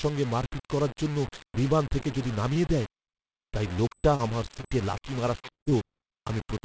সঙ্গে মারপিট করার জন্য বিমান থেকে যদি নামিয়ে দেয়, তাই লোকটা আমার সিটে লাথি মারা সত্ত্বেও আমি